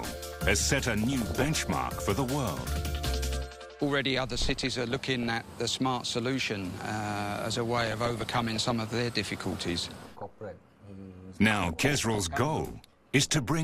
has set a new benchmark for the world. Already other cities are looking at the smart solution uh, as a way of overcoming some of their difficulties. Now Keizrul's goal is to bring